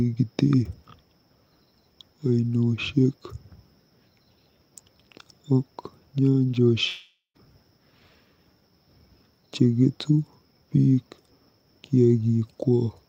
olenekitee oinoshek ak nyanjoshek cheketu biik kiagikwa.